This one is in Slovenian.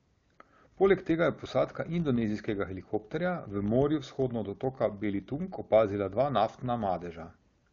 Poleg tega je posadka indonezijskega helikopterja v morju vzhodno od otoka Belitung opazila dva naftna madeža.